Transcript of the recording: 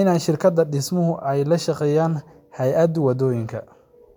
in shirkadda dhismuhu ay la shaqeeyaan hay’adda waddooyinka.